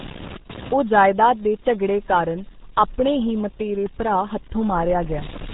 ਉਹ ਜਇਦਾਦ ਦੇ ਝਗੜੇ ਕਾਰਨ ਆਪਣੇ ਹੀ ਮਤਏਰੇ ਭਰਾ ਹੱਥੋਂ ਮਾਰਿਆ ਗਿਆ।